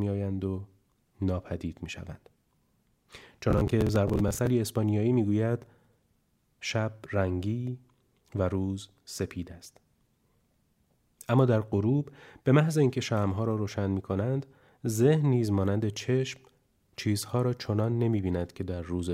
می آیند و ناپدید می شوند. چنانکه ضرب المثلی اسپانیایی می گوید شب رنگی و روز سپید است. اما در غروب به محض اینکه ها را روشن می کنند ذهن نیز مانند چشم چیزها را چنان نمی بیند که در روز